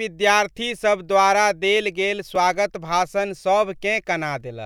विद्यार्थीसभ द्वारा देल गेल स्वागत भाषण सभकेँ कना देलक।